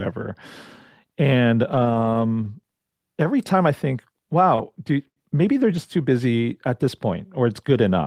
whatever. And um, every time I think, wow, do, maybe they're just too busy at this point, or it's good enough.